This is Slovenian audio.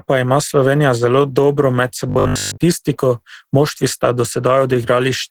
pa ima Slovenija zelo dobro medsebojno statistiko, moštvi sta dosedaj odigrali